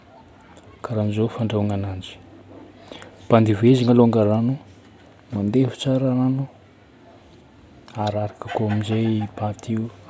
Karahan'izao fandrahoagna ananjy: ampandevezigna alônga rano. Mandevy tsara rano, ararakako amin'izay paty io.